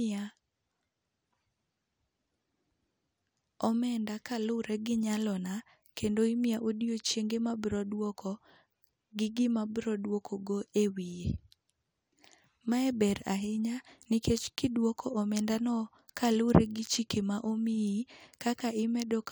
[cs pause omenda kaluwore gi nyalona ,kendo imiya odiechienge ma abiro duoko gi gima abiro duokogo e wiye. Mae ber ahinya nikech kiduoko omendano kaluwore gi chike ma omiyi, kaka imedo